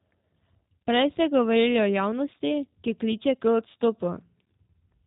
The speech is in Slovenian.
Prej ste govorili o javnosti, ki kliče k odstopu.